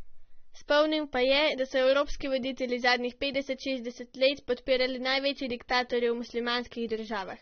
Spomnil pa je, da so evropski voditelji zadnjih petdeset, šestdeset let podpirali največje diktatorje v muslimanskih državah.